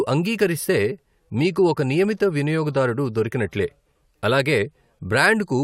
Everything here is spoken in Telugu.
అంగీకరిస్తే, మీకు ఒక నియమిత వినియోగదారుడు దొరికినట్లే, అలాగే బ్రాండ్కు